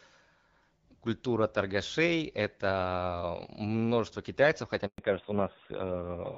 культура торгашей, это множество китайцев, хотя кажется, у нас э,